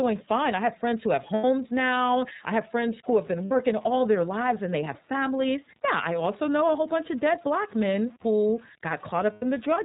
doing fine. I have friends who have homes now. I have friends who have been working all their lives and they have families. Yeah, I also know a whole bunch of dead Black men who got caught up in the drug